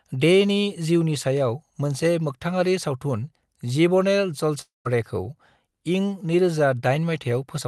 Danny जिउनि सायाव मोनसे मोखथाङारि सावथुन जीबनेर जलसाघ'रेखौ इं 2008 माइथायाव